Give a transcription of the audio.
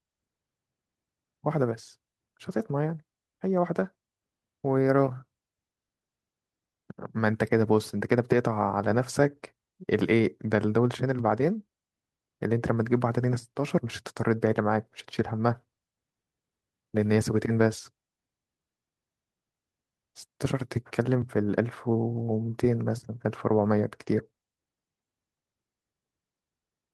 واحده بس مش هتطمع يعني هي واحده ويراها ما انت كده بص انت كده بتقطع على نفسك الايه ده الدولشين اللي بعدين اللي انت لما تجيب واحده لينا 16 مش هتضطر تبيع اللي معاك مش هتشيل همها لان هي سويتين بس 16 تتكلم في ال 1200 مثلا 1400 بكتير